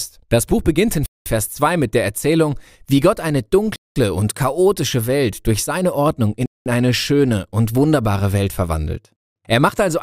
ist. Das Buch beginnt in Vers 2 mit der Erzählung, wie Gott eine dunkle und chaotische Welt durch seine Ordnung in eine schöne und wunderbare Welt verwandelt. Er macht also